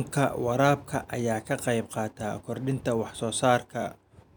waraabka ayaa ka qayb qaata kordhinta wax soo saarka